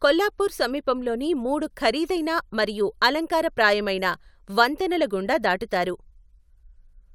కొల్హాపూర్ సమీపంలోని మూడు ఖరీదైన మరియు అలంకారప్రాయమైన వంతెనల గుండా దాటుతారు.